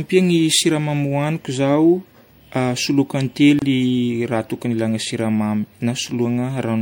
hampihegny siramamy hohahiko zaho: soloiko antely raha tokony hilana siramamy, na soloana